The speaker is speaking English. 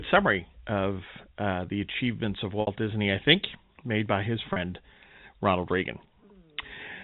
summary of uh, the achievements of Walt Disney, I think, made by his friend Ronald Reagan.